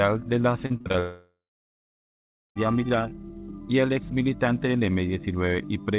general de la Central William Milán, y el ex militante del M19 y